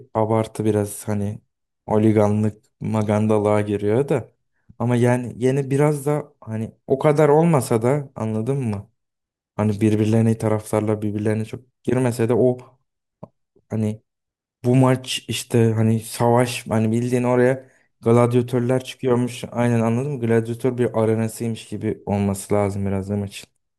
abartı biraz hani oliganlık magandalığa giriyor da. Ama yani yine biraz da hani o kadar olmasa da anladın mı? Hani birbirlerine taraftarlar birbirlerine çok girmese de o hani bu maç işte hani savaş hani bildiğin oraya gladyatörler çıkıyormuş. Aynen anladın mı? Gladyatör bir arenasıymış gibi olması lazım biraz da maçın.